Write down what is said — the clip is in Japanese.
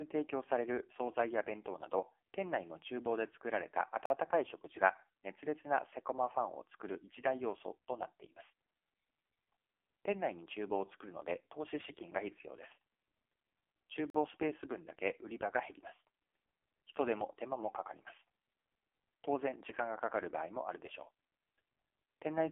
提供される惣菜や弁当など、店内の厨房で作られた温かい食事が熱烈なセコマファンを作る一大要素となっています。店内に厨房を作るので投資資金が必要です。厨房スペース分だけ売り場が減ります。人手も手間もかかります。当然時間がかかる場合もあるでしょう。店内